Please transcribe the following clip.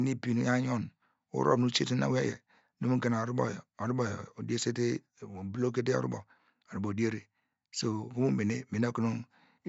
inum nu ibin iyaw yon urov nu isisen nu awiye yor dor oho nu mugena oyor yor, orubo odiere so oho mu mene, mene okunu,